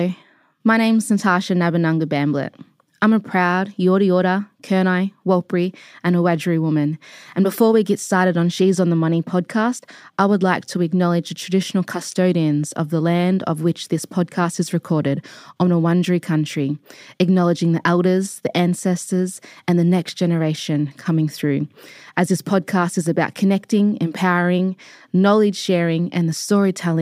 my name is Natasha Nabanunga Bamblett. I'm a proud Yorta Yorta, Kurnai, Warlpiri, and Awadjuri woman. And before we get started on She's on the Money podcast, I would like to acknowledge the traditional custodians of the land of which this podcast is recorded on Awadjuri country, acknowledging the elders, the ancestors, and the next generation coming through. As this podcast is about connecting, empowering, knowledge sharing, and the storytelling